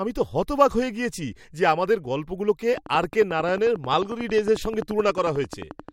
আমি তো হতবাক হয়ে গিয়েছি যে আমাদের গল্পগুলোকে আর.কে নারায়ণের মালগুড়ি ডেইজের সঙ্গে তুলনা করা হয়েছে!